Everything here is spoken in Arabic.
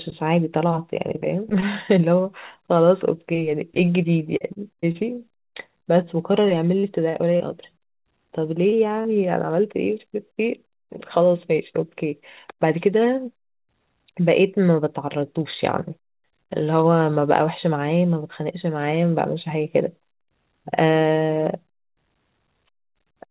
عادي طلعت يعني فاهم اللي هو خلاص اوكي يعني ايه الجديد يعني ماشي بس وقرر يعمل لي استدعاء ولي امر طب ليه يعني انا عملت ايه مش عارف ايه خلاص ماشي اوكي بعد كده بقيت ما بتعرضوش يعني اللي هو ما بقى وحش معاه ما بتخانقش معاه ما بعملش حاجه كده آه